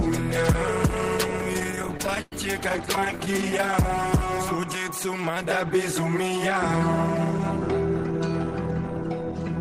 струня Ее платье как магия Судит с ума до безумия